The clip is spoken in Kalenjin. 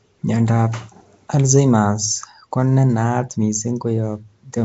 miandap Alzheimer's ko nenaat missing koyob